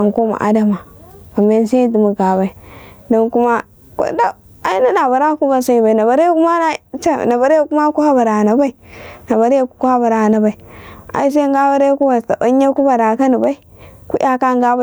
anko ma adama kamen sumu ka bai dan kuma ai ina na baraku basabai chab na barekuma kwa barana bai, na bareku basta kwayinye ku barakanni bai ku 'yaka a nga